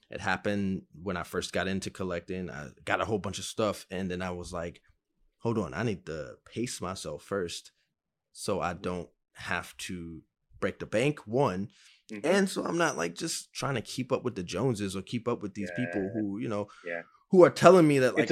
It happened when I first got into collecting. I got a whole bunch of stuff, and then I was like, "Hold on, I need to pace myself first, so I mm-hmm. don't have to break the bank." One. Mm-hmm. And so I'm not like just trying to keep up with the Joneses or keep up with these yeah. people who, you know, yeah who are telling me that like